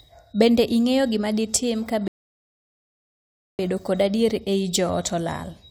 Bende ing'eyo gima ditim ka bedo kod adier ei joot olal?